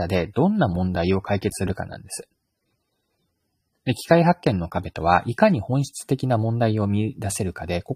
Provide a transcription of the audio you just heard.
でどんな問題を解決するかなんです。で機械発見の壁とはいかに本質的な問題を見出せるかで、こ